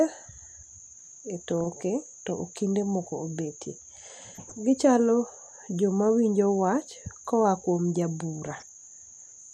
etoke to okinde moko obetie. Gichalo joma winjo wach koa kuom jabura